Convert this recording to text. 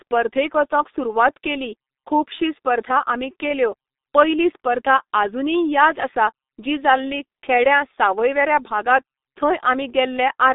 स्पर्धेक वचोंक सुरवात केली खूबशी स्पर्धा आमी केल्यो पयली स्पर्धा आजुनीय याद आसा जी जाल्ली खेड्यां सावयवेऱ्यां भागात थंय आमी गेल्ले